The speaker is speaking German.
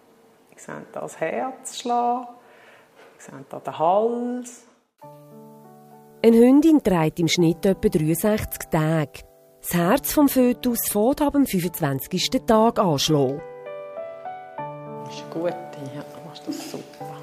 wir sehen hier das Herzschlag, wir sehen hier den Hals. Eine Hündin trägt im Schnitt etwa 63 Tage. Das Herz des Fötus fährt ab dem 25. Tag anschlagen. Das ist gut, ja, du machst das super.